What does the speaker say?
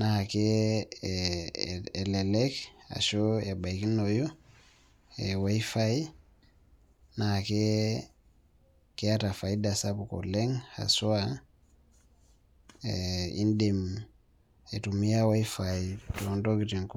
naakee eeh elelek ashu ebaikinoyu eWiFi naakee keeta  faida sapuk oleng' haswa eeh indim aitumia WiFi toontokitin